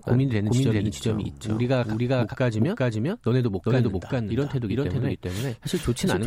약간 고민이 되는 지점이 있죠. 우리가 못 가지면 너네도 못 갖는다 이런 태도기 때문에 사실